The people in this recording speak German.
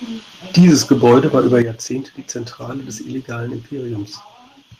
Dieses Gebäude war über Jahrzehnte die Zentrale des illegalen Imperiums.